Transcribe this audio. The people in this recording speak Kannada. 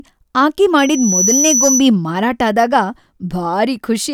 ಆಕಿ ಮಾಡಿದ್ ಮೊದಲ್ನೇ ಗೊಂಬಿ ಮಾರಾಟ್‌ ಆದಾಗ ಭಾರೀ